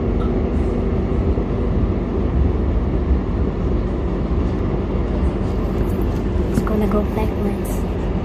gonna go backwards.